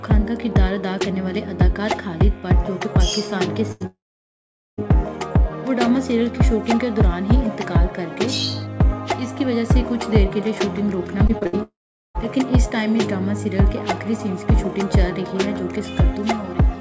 खान का किरदार अदा करने वाले अदाकार खालिद भट्ट जो कि पाकिस्तान के सीनियर वो ड्रामा सीरियल की शूटिंग के दौरान ही इंतकाल कर गए इसकी वजह से कुछ देर के लिए शूटिंग रोकना भी पड़ी लेकिन इस टाइम में ड्रामा सीरियल के आखिरी सीन्स की शूटिंग चल रही है जो कि स्कर्दू में हो रही